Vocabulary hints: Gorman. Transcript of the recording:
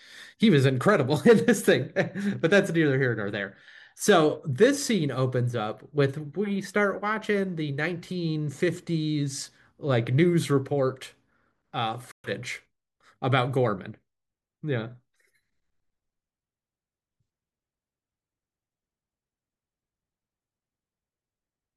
he was incredible in this thing, but that's neither here nor there. So this scene opens up with we start watching the 1950s like news report uh, footage about Gorman. Yeah,